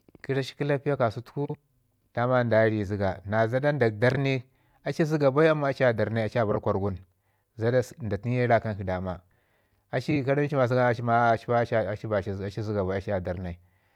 rashi kəlapiya kasau daman da ya ii rii zəga, na zəda nda darrnye a ci zəga bai amma a ci a darrnye zada nda tunye rakanchi dama, da rami ci ma zəgan da ramma a ci zɗga bai a ci a darrnye.